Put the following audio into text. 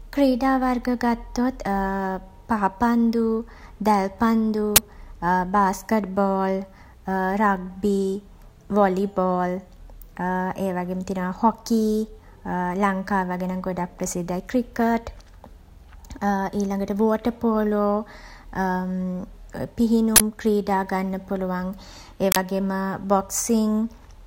ක්‍රීඩා වර්ග ගත්තොත් පාපන්දු දැල් පන්දු basket ball rugby volley ball ඒ වගේම තියෙනවා හොකී ලංකාව වගේ නම් ගොඩක් ප්‍රසිද්ධයි ක්‍රිකට් ඊළගට වෝටර් පෝලෝ පිහිනුම් ක්‍රීඩා ගන්න පුළුවන්. ඒ වගේම බොක්සිං